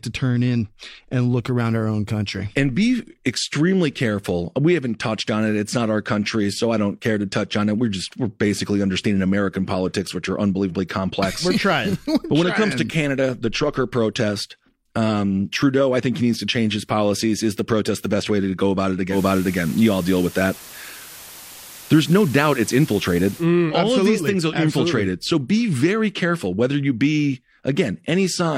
to turn in and look around our own country. And be extremely careful. We haven't touched on it. It's not our country, so I don't care to touch on it. We're just we're basically understanding American politics, which are unbelievably complex. we're trying. we're but when trying. it comes to Canada, the trucker protest, um, Trudeau, I think he needs to change his policies. Is the protest the best way to go about it? Again, you all deal with that. There's no doubt it's infiltrated. Mm, all of these things are absolutely. infiltrated. So be very careful whether you be, again, any side,